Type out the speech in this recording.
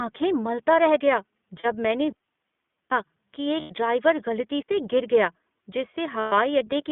आँखें मलता रह गया जब मैंने देखा कि एक ड्राइवर गलती से गिर गया जिससे हवाई अड्डे